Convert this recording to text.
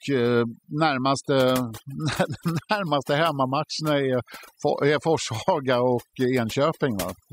eh, närmaste, närmaste hemmamatcherna är, är Forshaga och Enköping, va?